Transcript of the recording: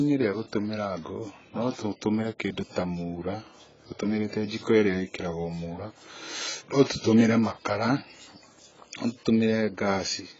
rĩa gũtũmĩra ngũ, no tũtũmĩre kĩndũ ta mura, tũtũmĩrĩte jiko ĩrĩa ĩkĩragwo mura, no tũtũmĩre makara, no tũtũmĩre ngaci,